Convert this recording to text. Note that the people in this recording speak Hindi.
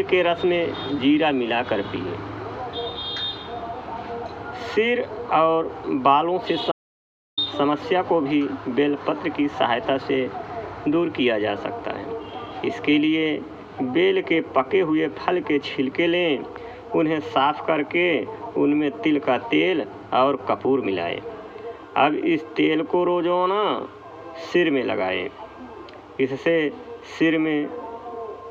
के रस में जीरा मिलाकर पिए सिर और बालों से संबंधित समस्या को भी बेलपत्र की सहायता से दूर किया जा सकता है इसके लिए बेल के पके हुए फल के छिलके लें उन्हें साफ करके उनमें तिल का तेल और कपूर मिलाएं अब इस तेल को रोजाना सिर में लगाएं इससे सिर में